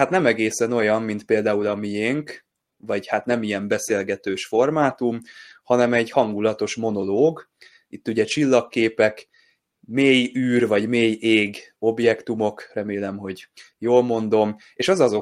hát nem egészen olyan, mint például a miénk, vagy hát nem ilyen beszélgetős formátum, hanem egy hangulatos monológ. Itt ugye csillagképek, mély űr vagy mély ég objektumok, remélem, hogy jól mondom, és az azokhoz